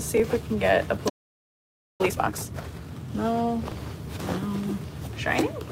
see if we can get a police box. No. no, um, shiny?